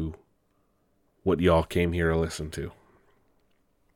what y'all came here to listen to.